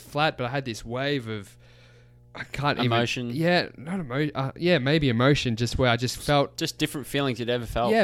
flat. But I had this wave of I can't emotion. Even, yeah, not emotion. Uh, yeah, maybe emotion. Just where I just felt just different feelings you'd ever felt. Yeah,